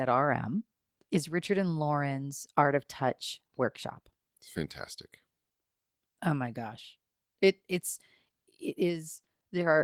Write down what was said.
at RM is Richard and Lauren's Art of Touch workshop. It's fantastic. Oh my gosh. It it's it is there are